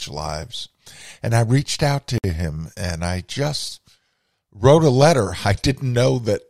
lives. And I reached out to him and I just wrote a letter. I didn't know that,